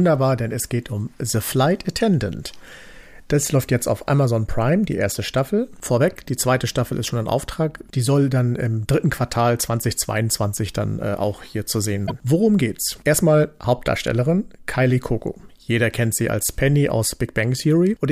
wunderbar, denn es geht um The Flight Attendant. Das läuft jetzt auf Amazon Prime, die erste Staffel. Vorweg, die zweite Staffel ist schon ein Auftrag. Die soll dann im dritten Quartal 2022 dann äh, auch hier zu sehen sein. Worum geht's? Erstmal Hauptdarstellerin Kylie Coco. Jeder kennt sie als Penny aus Big Bang Theory. Und